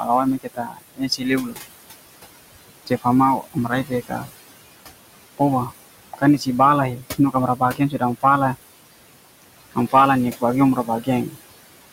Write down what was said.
bale'wan ne keta ese niuw lo cef famau am rei'fe ka ko'ba kan si balai he no ka ra'ka paki sedan fala, am fala ne rob ba bagia